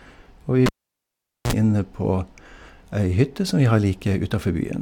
Og vi inne på ei hytte som vi har like utafor byen.